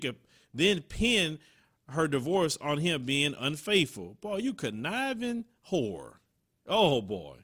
could then pin her divorce on him being unfaithful. Boy, you conniving whore. Oh boy.